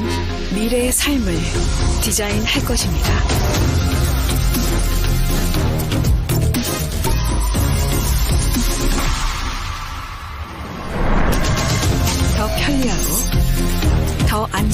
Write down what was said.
미래의 삶을 디자인할 것입니다. 더 편리하고 더